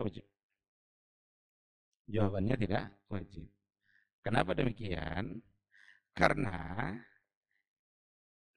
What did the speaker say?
wajib. Jawabannya tidak wajib. Kenapa demikian? Karena